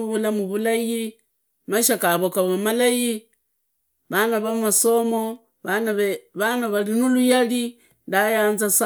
vali nulayali ndayanza